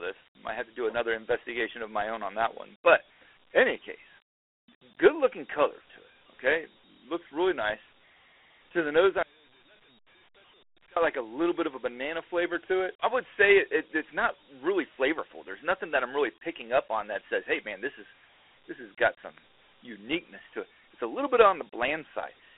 this. Might have to do another investigation of my own on that one. But any case, good looking color to it. Okay. Looks really nice to the nose. I mean, there's nothing too special. It's got like a little bit of a banana flavor to it. I would say it, it, it's not really flavorful. There's nothing that I'm really picking up on that says, "Hey, man, this is this has got some uniqueness to it." It's a little bit on the bland side.